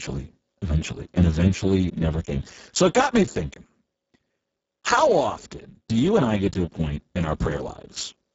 eventually, eventually, and eventually never came. So it got me thinking how often do you and I get to a point in our prayer lives